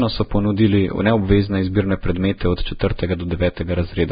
so ponudili neobvezne izbirne predmete od četrtega do devetega razreda.